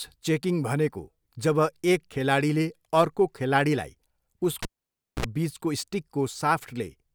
checking भनेको जब एक खेलाडीले अर्को खेलाडीलाई उसको बिचको स्टिकको साफ्टले